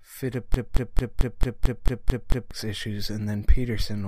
Fittipaldi issues, and then Peterson